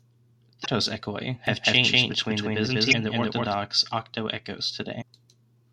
tetartos echoi have changed between the Byzantine and the Orthodox octoechos today.